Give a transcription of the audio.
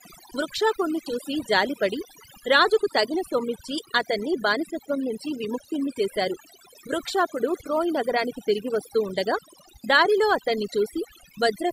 వృక్షాకుణ్ణి చూసిజాలిపడి, రాజుకు తగిన సొమ్మిచ్చి అతన్ని బానిసత్వంనుంచి, విముక్తుణ్ణిచేశారు, వృకాక్షుడు ట్రోయ్ నగరానికి తిరిగివస్తూ ఉండగా దారిలో అతన్ని చూసి,